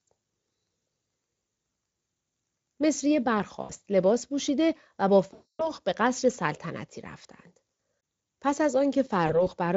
مصری برخواست، لباس پوشیده و با فرخ به قصر سلطنتی رفتند. پس از آنکه فرخ برای